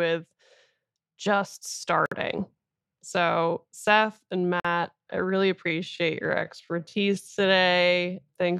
with just starting. So, Seth and Matt, I really appreciate your expertise today. Thanks